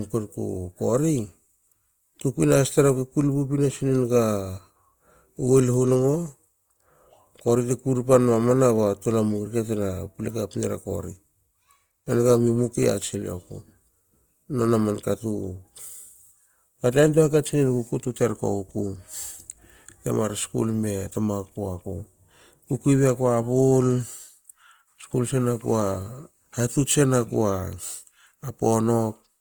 muki rku kori. Tukui nahas tar ako kulpu pinasinengu wolhu longo ba kori te kurpa nmamana. ba tol a muki rke ple kapinera kori. E nigami u muki yati silioku. Noni aman ka tu kate antuen hakatsi nenguku tu terko wuku temar skul miye tamaguku aku kukui bei aku a bul senaku hatotsenaku a ponok